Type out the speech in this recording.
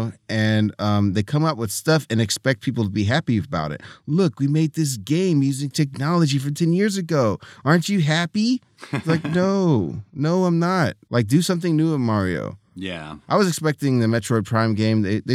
and um, they come out with stuff and expect people to be happy about it. Look, we made this game using technology from ten years ago. Aren't you happy? It's like no, no, I'm not. Like do something new with Mario. Yeah, I was expecting the Metroid Prime game. They they